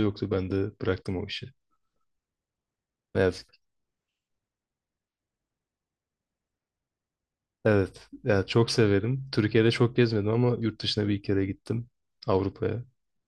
yoktu ben de bıraktım o işi. Evet, evet. Ya çok severim. Türkiye'de çok gezmedim ama yurt dışına bir kere gittim Avrupa'ya.